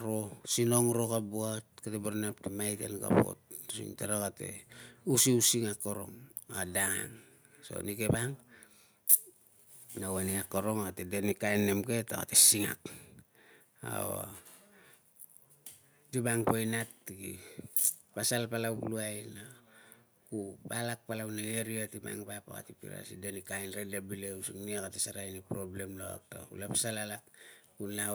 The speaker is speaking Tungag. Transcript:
ro, sinong ro ka buat, ate boro inap ti maiten ka buat using tara kate usiusing akorong a dang ang. So nike vang, nau ane akorong, ate de ni kain nem ke ta kate singak ti mang poi nat ki pasal palau pulakai na ku palak palau nei area ti mang vap, ate piras ni de ni kain rede bile using nia kate asereai ni problem na kula pasal alak, kunla